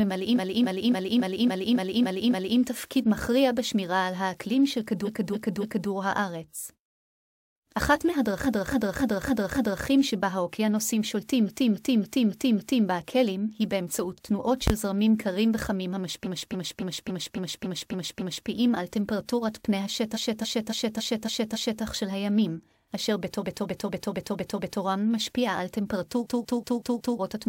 ממלאים תפקיד מכריע בשמירה על האקלים של כדור הארץ. אחת מהדרכים שבה האוקיינוסים שולטים באקלים היא באמצעות תנועות של זרמים קרים וחמים המשפיעים על טמפרטורת פני השטח של הימים, אשר בתורם משפיע על טמפרטורות